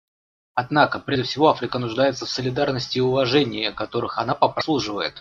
Однако, прежде всего, Африка нуждается в солидарности и уважении, которых она по праву заслуживает.